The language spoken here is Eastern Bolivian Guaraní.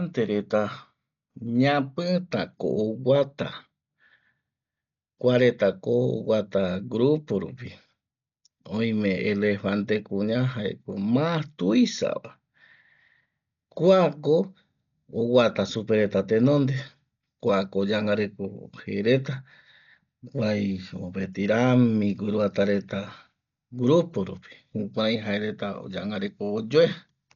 reta ñapita ko oguata kua reta ko oguata grupo rupi oime elefante kuña jaeko ma tuisaba kua ko oguata supe reta tenonde kua ko oyangareko jereta jukurai mopeti rami guruata reta grupo rupi jukarai jaereta oyangareko oyue